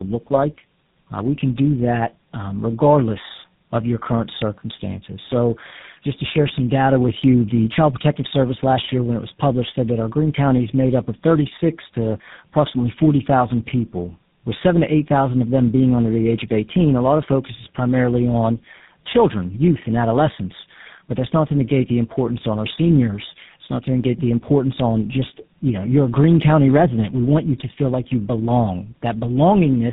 look like. Uh, we can do that um, regardless of your current circumstances. So, just to share some data with you, the Child Protective Service last year, when it was published, said that our Greene County is made up of 36 to approximately 40,000 people. With seven to 8,000 of them being under the age of 18, a lot of focus is primarily on children, youth, and adolescents. But that's not to negate the importance on our seniors. It's not to negate the importance on just, you know, you're a Greene County resident. We want you to feel like you belong. That belongingness,